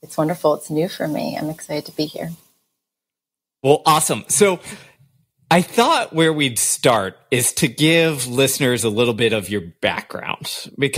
it's wonderful. It's new for me. I'm excited to be here. Well, awesome. So I thought where we'd start is to give listeners a little bit of your background